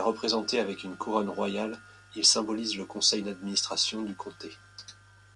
représenté avec une couronne royale, il symbolise le Conseil d’Administration du comté.